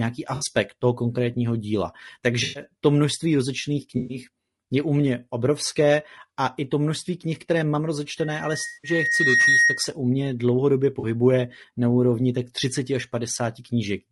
nějaký aspekt toho konkrétního díla. Takže to množství rozečných knih je u mě obrovské a i to množství knih, které mám rozečtené, ale s že je chci dočíst, tak se u mě dlouhodobě pohybuje na úrovni tak 30 až 50 knížek.